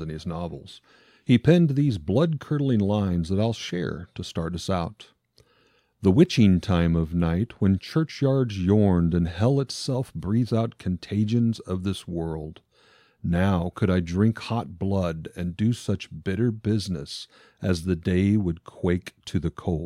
in his novels. He penned these blood curdling lines that I'll share to start us out. The witching time of night, when churchyards yawned and hell itself breathes out contagions of this world. Now could I drink hot blood and do such bitter business as the day would quake to the cold.